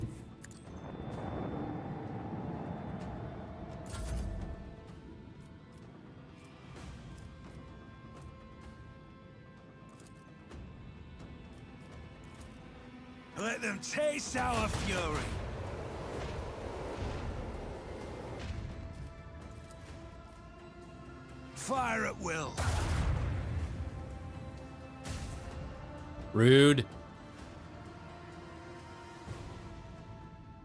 Sour Fury! Fire at will. Rude.